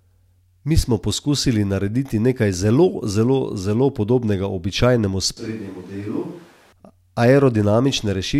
Mi smo poskusili narediti nekaj zelo, zelo, zelo podobnega običajnemu sprednjemu delu, aerodinamične rešitve